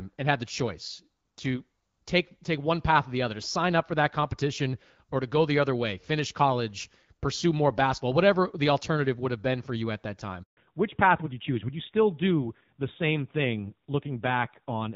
and had the choice to take take one path or the other, to sign up for that competition or to go the other way, finish college, pursue more basketball, whatever the alternative would have been for you at that time, which path would you choose? Would you still do the same thing looking back on